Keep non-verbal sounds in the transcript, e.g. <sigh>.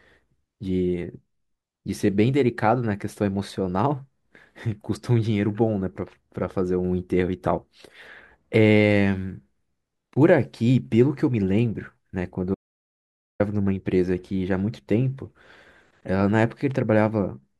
de de ser bem delicado na questão emocional, <laughs> custa um dinheiro bom, né, pra, pra fazer um enterro e tal. É, por aqui, pelo que eu me lembro, né, quando trabalhava numa empresa aqui já há muito tempo, ela, na época que ele trabalhava,